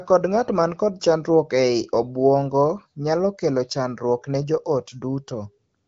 kod ng'at man kod chandruok ei obuongo nyalo kelo chandruok ne joot duto.